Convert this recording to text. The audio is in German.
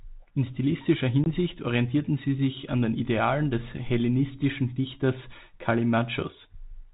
In stilistischer Hinsicht orientierten sie sich an den Idealen des hellenistischen Dichters Kallimachos.